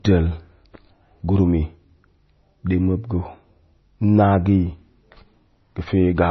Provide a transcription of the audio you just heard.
del gurum i ɗe muop ga̱ na ga̱ ga̱fe gaꞌ